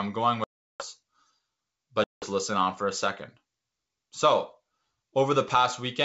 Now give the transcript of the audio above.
I'm going with this, but listen on for a second. So, over the past weekend